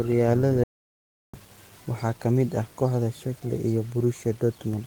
Horyaalada waxaa ka mid ah kooxda Schalke iyo Borussia Dortmund.